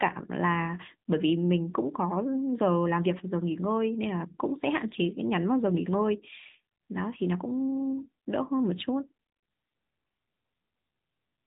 cảm là bởi vì mình cũng có giờ làm việc và giờ nghỉ ngơi nên là cũng sẽ hạn chế cái nhắn vào giờ nghỉ ngơi đó thì nó cũng đỡ hơn một chút